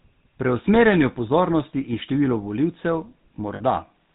Preusmerjanju pozornosti in številu volivcev morda.